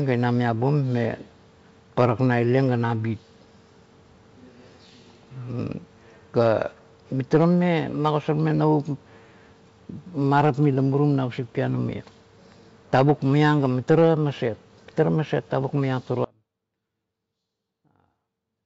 ga ina miabum me parak naileng ga nabit ga mitara makisar meng navup maiap mila murum na usik pianam mmaiong tavuk maiom ga mitara maset mitara maset tavuk maiang toruan